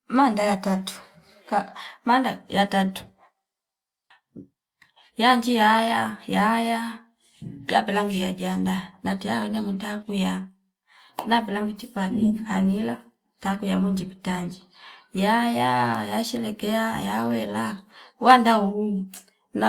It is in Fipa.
manda ya tatu ka manda yatatu yanji yaya pia pela ngi ajianda nitaya nemwita kuya napela nti pane mpanila takuya munji kutanje yaya yasherekea yawela wanda uwuwu